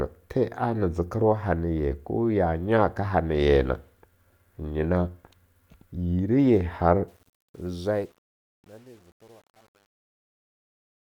the ana zekerwa hana ye ko ya nya ka hana ye na nyena yireye har zwai, nani zekewa ana wun bo